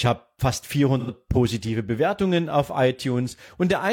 habe fast 400 positive Bewertungen auf iTunes und der ein